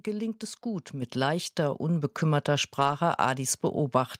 gelingt es gut, mit leichter, unbekümmerter Sprache Adis Beobachtungen